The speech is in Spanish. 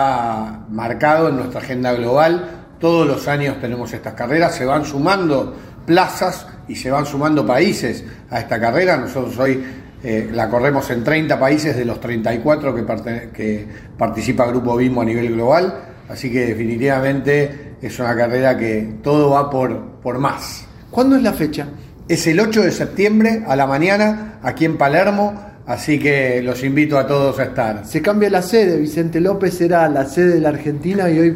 está marcado en nuestra agenda global, todos los años tenemos estas carreras, se van sumando plazas y se van sumando países a esta carrera. Nosotros hoy eh, la corremos en 30 países de los 34 que, que participa Grupo Bimbo a nivel global. Así que definitivamente es una carrera que todo va por, por más. ¿Cuándo es la fecha? Es el 8 de septiembre a la mañana aquí en Palermo Así que los invito a todos a estar. Se cambia la sede, Vicente López era la sede de la Argentina y hoy